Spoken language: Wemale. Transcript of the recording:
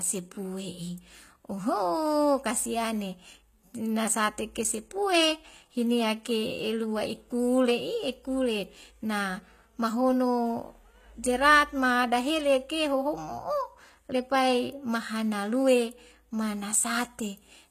sepu e i oohoooo kasiane nasate kesepue hiniake eluwai ikule i ikule na mahono jerat ma dahile yeki huhom'o lepai mahana lue manasate